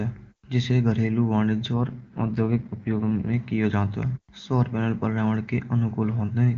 औद्योगिक उपयोग में किये जाते स्वर्ण पर्यावरण के अनुकूल्य।